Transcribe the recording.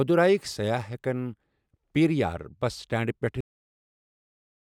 مدُورایِک سَیاح ہٮ۪کَن پیریار بس سٹینڈٕ پٮ۪ھٕ رٔٹِتھ۔